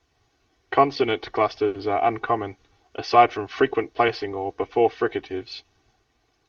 Consonant clusters are uncommon, aside from frequent placing or before fricatives.